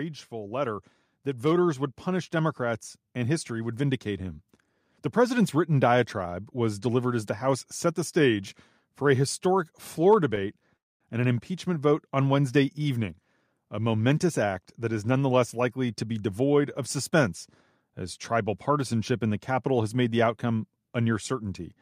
rageful letter that voters would punish Democrats and history would vindicate him. The president's written diatribe was delivered as the House set the stage for a historic floor debate and an impeachment vote on Wednesday evening, a momentous act that is nonetheless likely to be devoid of suspense, as tribal partisanship in the Capitol has made the outcome a near certainty.